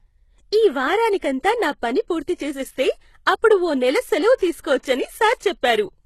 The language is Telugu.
ఈ వారానికంతా నా పని పూర్తి చేసేస్తే అప్పుడు ఓ నెల సెలవు తీసుకోవచ్చని సర్ చెప్పారు!